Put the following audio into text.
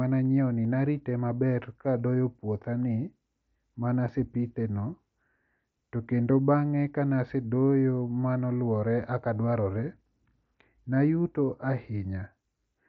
mananyieo ni narite maber kadoyo puothani manasepitheno to kendo bang'e kanasedoyo manoluore aka dwarore, nayuto ahinya.